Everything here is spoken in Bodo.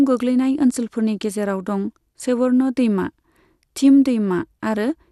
गोग्लैनाय ओनसोलफोरनि गेजेराव दं सेवर्न दैमा, थिम दैमा आरो